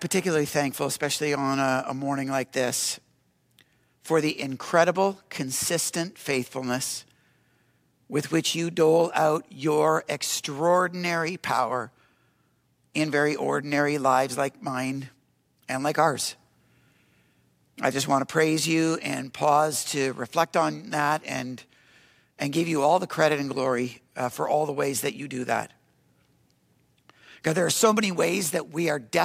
particularly thankful, especially on a, a morning like this, for the incredible, consistent faithfulness with which you dole out your extraordinary power in very ordinary lives like mine and like ours. I just want to praise you and pause to reflect on that and and give you all the credit and glory uh, for all the ways that you do that. God, there are so many ways that we are